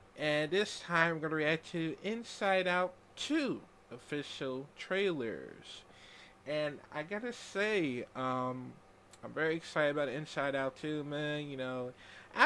And this time we're gonna react to Inside Out 2 official trailers. And I gotta say, um, I'm very excited about Inside Out too, man. You know,